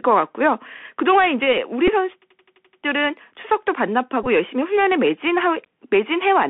것 같고요. 그동안 이제 우리 선수들은 추석도 반납하고 열심히 훈련에 매진하 매진해